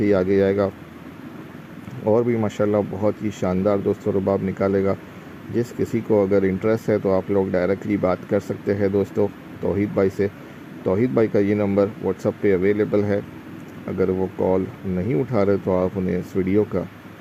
ही आगे जाएगा और भी माशाल्लाह बहुत ही शानदार दोस्तों रुबाब निकालेगा जिस किसी को अगर इंटरेस्ट है तो आप लोग डायरेक्टली बात कर सकते हैं दोस्तों तोहीद भाई से तोहीद भाई का ये नंबर व्हाट्सअप पे अवेलेबल है अगर वो कॉल नहीं उठा रहे तो आप उन्हें इस वीडियो का